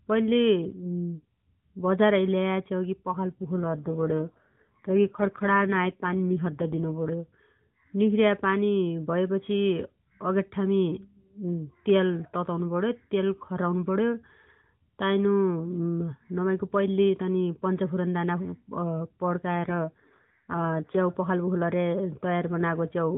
पैल्ली बजारहै ल्याया च्याउखी पखालपुखुल अद्दो पण्यो । तैगी खण्खणाना है पानी निखद्द दिनुपण्यो । निख्र्या पानी भएपछि अगेठ्ठामी तेल तताउनु पण्यो तेल खराउनु पण्यो । ताइनो नमाइगो पैल्ली तनी पन्चफुरन दाना पड्काएर च्याउ पखालपुखुल अरी तयार बनागो च्याउ